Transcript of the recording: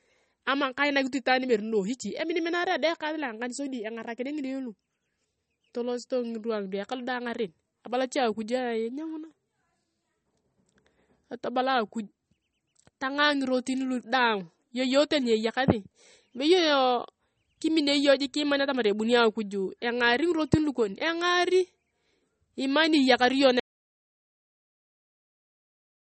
ama kainak tu itaan ibere nidio chichi eminiminarea ayong dang ekaas io angakan engarakinea ngide lu. Tulosioto ngiruwa engide kalu deng ngaren, abala cha ayong akujua nyonguna. Abala ayong akuj, tangaa ngirotin luku daang yeyote ani eyakasi. Beyeo kiminio iyong jik iman atamar ebuni akuj engari ngirotin lukon, engari. Imani iyakar iyong